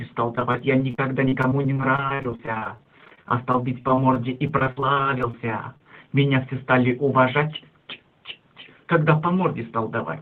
стал давать, я никогда никому не нравился, а стал бить по морде и прославился. Меня все стали уважать, когда по морде стал давать.